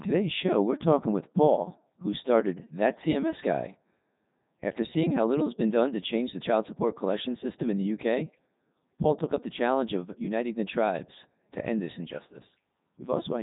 today's show, we're talking with Paul, who started That CMS Guy. After seeing how little has been done to change the child support collection system in the UK, Paul took up the challenge of uniting the tribes to end this injustice. We've also